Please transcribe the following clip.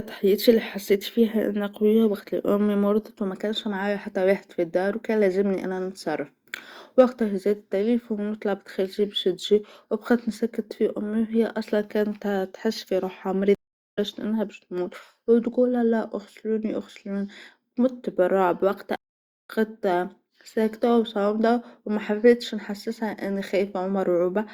حياتى اللى حسيت فيها إنى قوية وقت اللى أمى مرضت ومكانش معايا حدا واحد في الدار وكان لازمنى أنا نتصرف، وقتها جات بالي ثم طلبت خالتي باش تجي وبقيت نساكت في أمى وهى أصلا كانت تحس في روحها مريضة لدرجة أنها باش تموت وتقول لها اغسلوني-اغسلونى مت بالرعب وقتها بقيت ساكتة وصامدة وما حبيتش نحسسها إني خايفة وعوبة